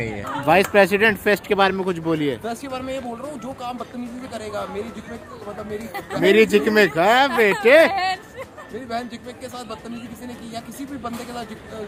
नहीं है vice president fest के बारे में कुछ बोलिए फेस्ट के बारे में ये बोल रहा हूँ जो काम बदतमीजी से करेगा मेरी जिक में मतलब मेरी मेरी जिकमेक है बेटे मेरी बहन जिकमेक के साथ बदतमीजी किसी ने की या किसी भी बंदे के साथ